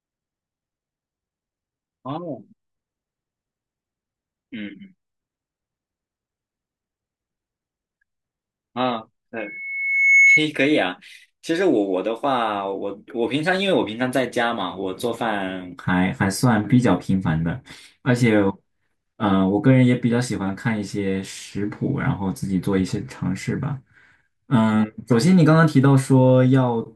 哦，嗯啊，对。嘿，可以啊。其实我我的话，我我平常因为我平常在家嘛，我做饭还还算比较频繁的，而且，呃，我个人也比较喜欢看一些食谱，然后自己做一些尝试吧。嗯，首先你刚刚提到说要